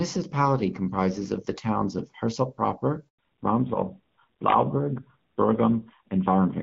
municipality comprises the towns of Herselt proper, Ramsel, Blauberg, Bergom and Varenwinkel.